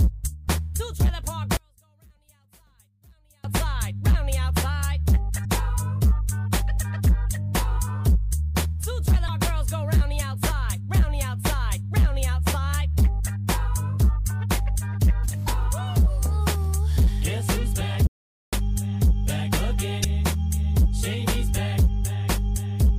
Two trailer parks.